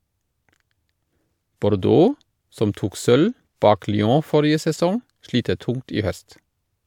Bordeaux, som tok sølv bak Lyon forrige sesong, sliter tungt i høst.